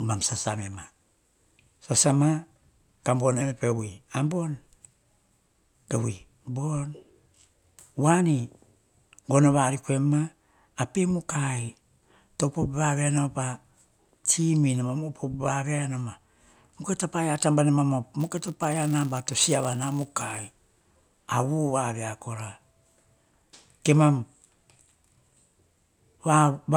Nemam sasa memai sasama, ka banem pe vui, "bon" ke vui "ban", voani bano variko emma a pe mukai, opop vavia e noma pa tsime. Nema opop vavia e noma. Mukai taba nema op, mukai ta paia naba to siavana, mukai, a vuvavia kora. Kemam